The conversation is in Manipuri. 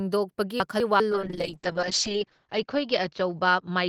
ꯁꯦꯡꯗꯣꯛꯄꯒꯤ ꯋꯥꯈꯜꯂꯣꯟ ꯂꯩꯇꯕ ꯑꯁꯤ ꯑꯩꯈꯣꯏꯒꯤ ꯑꯆꯧꯕ